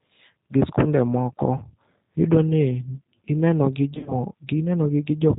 gi skunde moko. Iyudoni inenogi gi jok